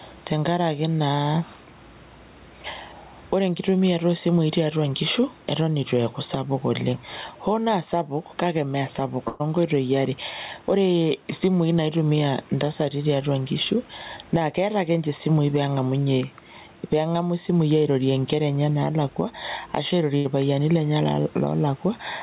tenkaraki naa ore enkituamita osimui tiatua nkishu neton itu eaku sapuk oleng hoo naa sapuk kake mmee sapuk toonkoitoi are ore isimui naitumia ntasati tiatua nkishu naa keeta ake nche nkishu pengamunyie airorie nkera enye nalakwa ashu irorie irpayiani lenye lolakwa